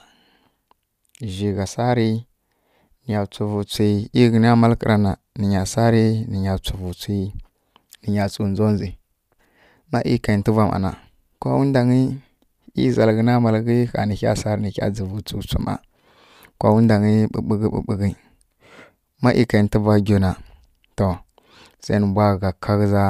zji gha sari niya wtsuvǝ wtsui ei ghǝnya malƙǝra na nǝnya wtsuvǝ wtsui nǝnya tsu ndzodzi ma ei kai ntuvwa ˈmana ko wundangyi ei ˈzalǝ ghǝni malghi ɦa nǝhya saari nǝɦya wtsu wtsu ˈma ko wundanyi ɓuɓughǝ ɓuɓughǝ ma i kai ntuvwa wgi na to sai nǝ mbwa gha ka ghǝza.